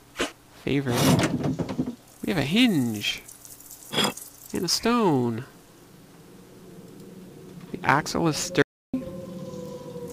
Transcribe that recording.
Favorite. We have a hinge. And a stone. The axle is sturdy.